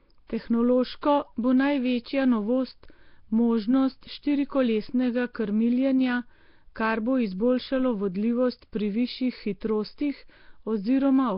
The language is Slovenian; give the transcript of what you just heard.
Tehnološko bo največja novost možnost štirikolesnega krmiljenja, kar bo izboljšalo vodljivost pri višjih hitrostih oziroma